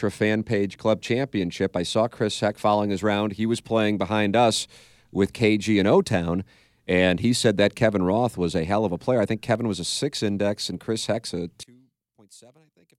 fan page club championship. I saw Chris Heck following his round. He was playing behind us with KG and O Town. And he said that Kevin Roth was a hell of a player. I think Kevin was a six index and Chris Heck's a two 12.7, I think, if